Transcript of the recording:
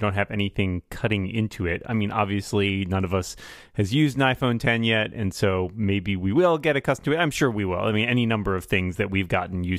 don't have anything cutting into it. I mean, obviously, none of us has used an iPhone 10 yet, and so maybe we will get accustomed to it. I'm sure we will. I mean, any number of things that we've gotten used